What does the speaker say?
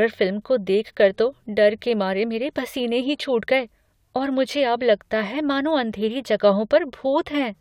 Film को देख कर तो डर के मारे मेरे पसीने ही छूट गए और मुझे अब लगता है मानो अंधेरी जगहों पर भूत हैं।